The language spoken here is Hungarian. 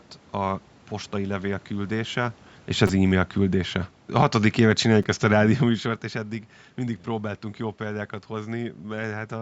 a postai levél küldése és az e-mail küldése hatodik éve csináljuk ezt a rádióműsort, és eddig mindig próbáltunk jó példákat hozni, mert hát